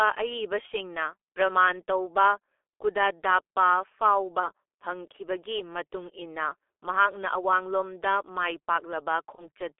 ꯑꯏꯕꯁꯤꯡꯅ ꯄ꯭ꯔꯃꯥꯟ ꯇꯧꯕ ꯀꯨꯗꯗꯥꯞꯄꯥ ꯐꯥꯎꯕ ꯐꯪꯈꯤꯕꯒꯤ ꯃꯇꯨꯡ ꯏꯟꯅ ꯃꯍꯥꯛꯅ ꯑꯋꯥꯡꯂꯣꯝꯗ ꯃꯥꯏ ꯄꯥꯛꯂꯕ ꯈꯣꯡꯆꯠꯁꯤꯡ